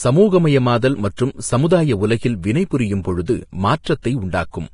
சமூகமயமாதல் மற்றும் சமுதாய உலகில் வினைபுரியும் பொழுது மாற்றத்தை உண்டாக்கும்.